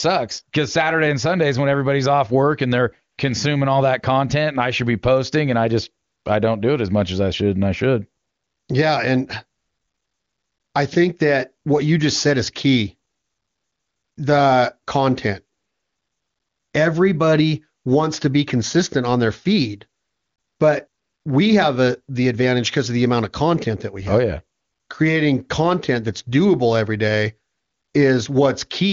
sucks because Saturday and Sundays when everybody's off work and they're consuming all that content and I should be posting and I just I don't do it as much as I should, and I should. Yeah, and I think that what you just said is key. The content. Everybody wants to be consistent on their feed, but we have a, the advantage because of the amount of content that we have. Oh yeah. Creating content that's doable every day is what's key